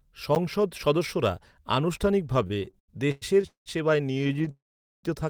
সংসদ সদস্যরা আনুষ্ঠানিকভাবে দেশের সেবায় নিয়োজিত